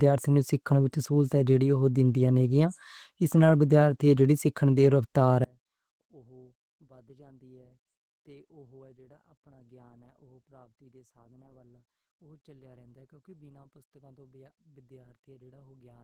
ودھیارتھی نوں سکھائے گی یا نہیں گیا۔ نالے ودھیارتھی جیڑی سکھن دی رفتار بد جانگی ہے۔ تے اوہدا جدڑا اپنا گیان اوہ پراپتی دے سادھنا والا توں چاندی جولی رہندا، کیونکہ بنا پستک توں ودھیارتھی جدڑا گیان